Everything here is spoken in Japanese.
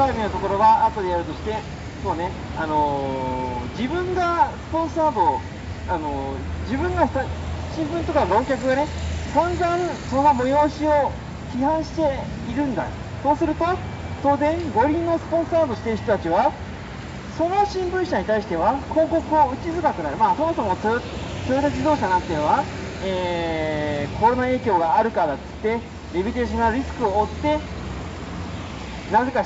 アーミのところは後でやるとしてそうねあのー、自分がスポンサードあのー、自分が新聞とかの論客がね散々その催しを批判しているんだそうすると当然五輪のスポンサードしている人たちはその新聞社に対しては広告を打ちづらくなるまあそもそもトヨタ自動車なんていうのは、えー、コロナ影響があるからっつってレビテーションルリスクを負ってなぜか